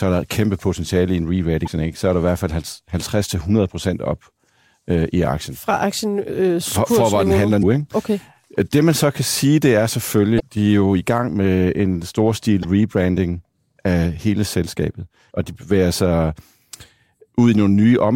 er der et kæmpe potentiale i en re-rating aktien. Ikke? Så er der i hvert fald 50-100% op øh, i aktien. Fra aktien øh, for, for, hvor den handler nu. Ikke? Okay. Øh, det man så kan sige, det er selvfølgelig, de er jo i gang med en storstilet rebranding af hele selskabet. Og de bevæger sig ud i nogle nye